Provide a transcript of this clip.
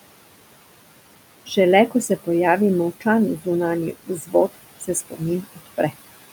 Šele ko se pojavi močan zunanji vzvod, se spomin odpre.